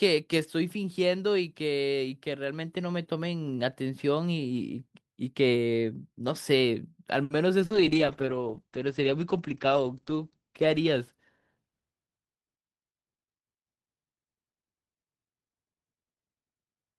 que, que estoy fingiendo y que, y que realmente no me tomen atención y, y que, no sé, al menos eso diría, pero, pero sería muy complicado. ¿Tú qué harías?